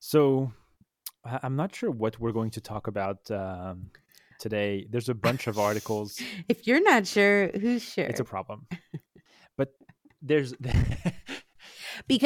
so i'm not sure what we're going to talk about um, today there's a bunch of articles if you're not sure who's sure it's a problem but there's because